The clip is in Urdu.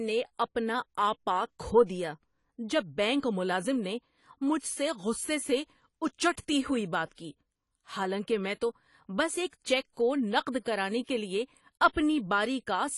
نے اپنا آپا کھو دیا جب بینک ملازم نے مجھ سے غصے سے اچٹتی ہوئی بات کی، حالاں کہ میں تو بس ایک چیک کو نقد کرانے کے لیے اپنی باری کا